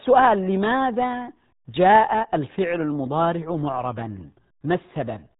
السؤال لماذا جاء الفعل المضارع معربا ما السبب